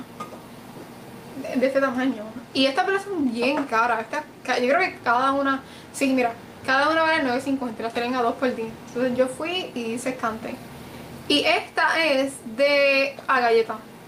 De, este tamaño. Y estas velas son bien caras. Esta, yo creo que cada una. Sí, mira, cada una vale 9.50. Las tenían a 2 por 10. Entonces yo fui y hice escante. Y esta es de a galleta.